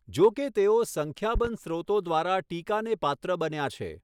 જો કે તેઓ સંખ્યાબંધ સ્રોતો દ્વારા ટીકાને પાત્ર બન્યા છે.